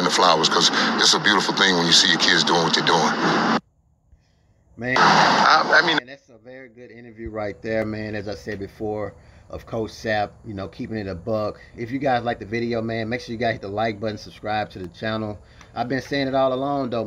into flowers because it's a beautiful thing when you see your kids doing what they're doing. Man, I, I mean, that's a very good interview right there, man. As I said before, of Coach Sapp, you know, keeping it a buck. If you guys like the video, man, make sure you guys hit the like button, subscribe to the channel. I've been saying it all along, though,